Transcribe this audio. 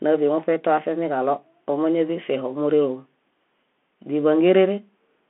Źíḃangerere